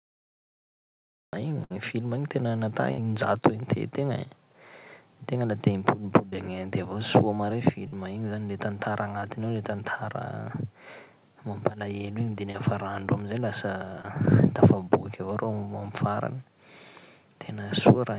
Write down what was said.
igny, film igny tena nata in-jato ihentean-tegna ai, tegna la te himpolimpoly agnenty avao, soa mare film igny zany, le tantara agnatiny ao, le tantara a mampalahelo igny de niafarandreo am'zay lasa tafaboaky avao reo amy farany, tena soa raha